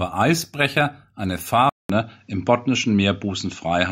aber Eisbrecher eine Fahrrinne im Bottnischen Meerbusen freihalten,